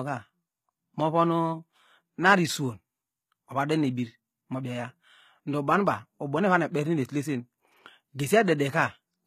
omoka movon nara iswon ovoden ebir mobiaya ndo banuba bonu evanekperinenietulesen